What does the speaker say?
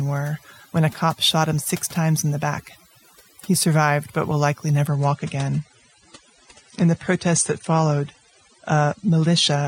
were when a cop shot him six times in the back. He survived but will likely never walk again. In the protests that followed, a militia